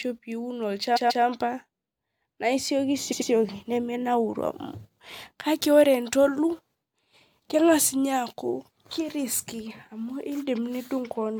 piun olchamba na isiekisieki nemiminauri kakebore entolu kengasa nye aku ke risky amu indim nidung keon